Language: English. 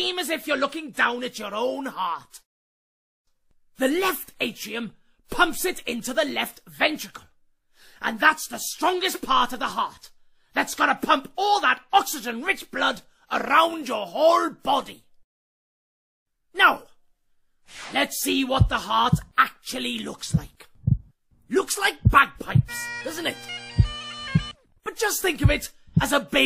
as if you're looking down at your own heart. The left atrium pumps it into the left ventricle. And that's the strongest part of the heart. That's got to pump all that oxygen-rich blood around your whole body. Now, let's see what the heart actually looks like. Looks like bagpipes, doesn't it? But just think of it as a big